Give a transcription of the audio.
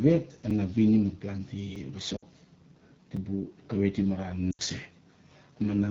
wet na winim aplanti, visok, di lou, kawei di mara nenese. Mana